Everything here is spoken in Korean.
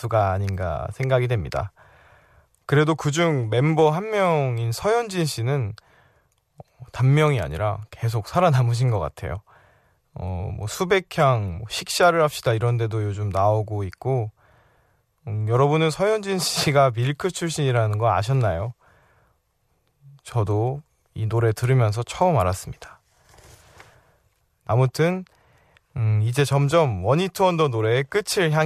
가수가 아닌가 생각이 됩니다. 그래도 그중 멤버 한 명인 서현진 씨는 단명이 아니라 계속 살아남으신 것 같아요. 어, 뭐 수백향, 뭐 식샤를 합시다 이런 데도 요즘 나오고 있고 음, 여러분은 서현진 씨가 밀크 출신이라는 거 아셨나요? 저도 이 노래 들으면서 처음 알았습니다. 아무튼 음, 이제 점점 원히트 원더 노래의 끝을 향해